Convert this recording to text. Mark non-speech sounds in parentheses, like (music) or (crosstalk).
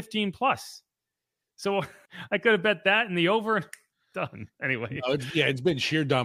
15 plus. So (laughs) I could have bet that in the over (laughs) done anyway. No, uh, it's, yeah, it's been sheer